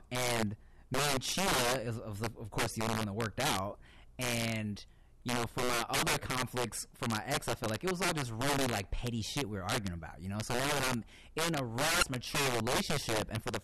and me and Chia is of course the only one that worked out, and you know, for my other conflicts for my ex, I feel like it was all just really like petty shit we were arguing about, you know? So now that I'm in a real mature relationship and for the